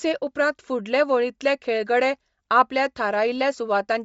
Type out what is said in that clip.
उपरांत फुडले वळींतले खेळगडे आपल्या थारायिल्ल्या सुवातांचेर